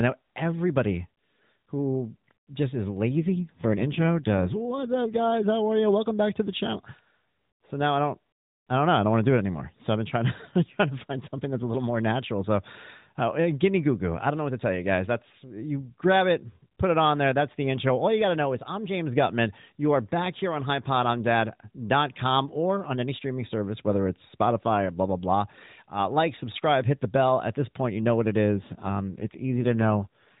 Now, everybody who just is lazy for an intro does, what's up, guys? How are you? Welcome back to the channel. So now I don't I don't know. I don't want to do it anymore. So I've been trying to trying to find something that's a little more natural. So uh, guinea goo goo. I don't know what to tell you guys. That's you grab it, put it on there. That's the intro. All you got to know is I'm James Guttman. You are back here on HiPodImDad.com or on any streaming service, whether it's Spotify or blah blah blah. Uh, like, subscribe, hit the bell. At this point, you know what it is. Um, it's easy to know